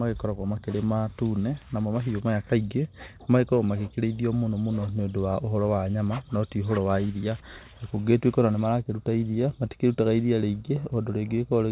magĩkoragwo makĩrĩ matune. Namo mahiũ maya kaingĩ magĩkoragwo makĩrĩithio mũno mũno nĩ ũndũ wa ũhoro wa nyama no ti ũndũ wa ũhoro wa iria. Kũngĩgĩtuĩka ona nĩ makũrata iria matikĩrutaga iria rĩingĩ ũndũ rĩngĩgĩkorwo